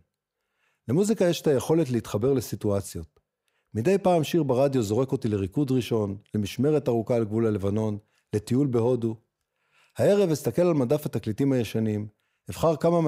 למוזיקה יש את היכולת להתחבר לסיטואציות. מדי פעם שיר ברדיו זורק אותי לריקוד ראשון, למשמרת ארוכה על גבול הלבנון, לטיול בהודו, הערב אסתכל על מדף התקליטים הישנים, אבחר כמה